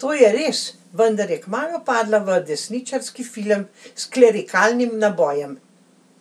To je res, vendar je kmalu padla v desničarski film s klerikalnim nabojem.